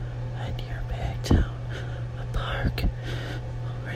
a nearby town, a park, or any